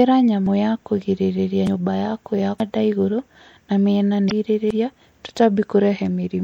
nyamũ cia kũrigĩrĩria nyũmba yaku ya kũhanda igũrũ na miena kũgirĩrĩria tũtambi kũrehe mĩrimũ